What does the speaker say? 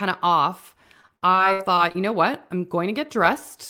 kind of off, I thought, you know what? I'm going to get dressed